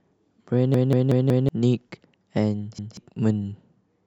Brennen Nick and Sigmund